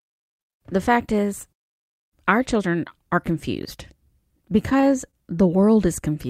The fact is, our children are confused because the world is